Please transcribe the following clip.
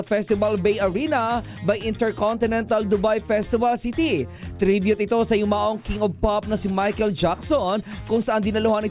Festival Bay Arena by Intercontinental Dubai Festival City. Tribute ito sa yumaong King of Pop na si Michael Jackson kung saan dinaluhan